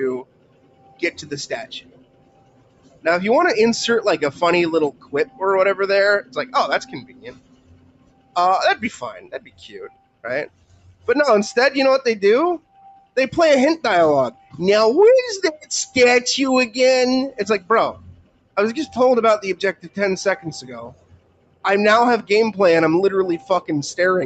to get to the statue. Now, if you want to insert like a funny little quip or whatever there, it's like, oh, that's convenient. Uh, that'd be fine. That'd be cute, right? But no, instead, you know what they do? They play a hint dialogue. Now, where's that statue again? It's like, bro, I was just told about the objective 10 seconds ago. I now have gameplay and I'm literally fucking staring at